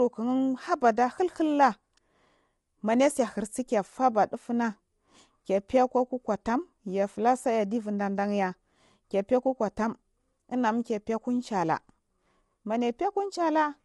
flinifwa jari uba ai maya sai hirtsi kiy gabo dufuna kefeko ku kwatam ja fulas a’a difu dan danya kefe ku katan hagum kefeku inchall meyifek challak